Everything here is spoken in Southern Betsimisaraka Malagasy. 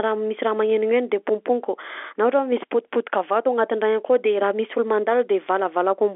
na misy raha manenoneno de pohipohiko na ohatra hoe misy potipotika vato anatin'ny raha io akao de raha misy olo mandalo eo de valavalako